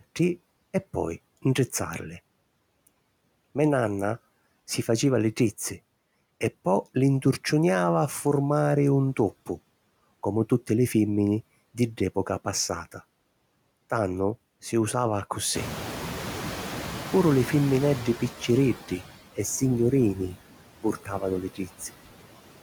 tri e poi ntrizzarli. Me nanna si faceva li trizzi e po' lì nturciunava a furmari un tuppu, comu tutti li fìmmini di dd'èpuca passata; tannu si usava accussì. Puru li fimmineddi picciriddi e signurini purtàvanu li trizzi,